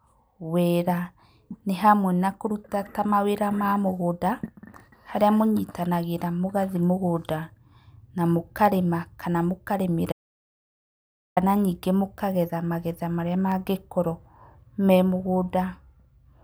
wĩra nĩ hamwe na kũruta ta mawĩra mamũgũnda, harĩa mũnyitanagĩra mũgathi mũgũnda, na mũkarĩma kana mũkarĩmĩra kana ningĩ mũkagetha magetha marĩa mangĩkorwo memũgũnda.